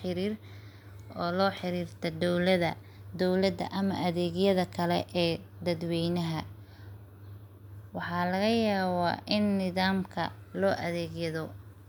lo xirirto dowlada ama adegyada kale ee dadweynaha. Waxa laga yaba ini nidhamka loo adegyadho